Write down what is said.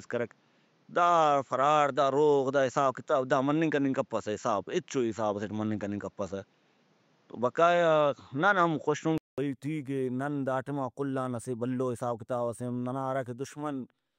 Karak the fraud دا روغ دا حساب کتاب دا مننگ کننگ کپسہ حساب ہچو حسابسیٹ مننگ کننگ کپسہ بقایا نن ہم خوشُن کہ بھئی ٹھیک اے نن دا ٹائما کل آن اسہ بھلو حساب کتابسے اُن ننا ہراکہ دُشمن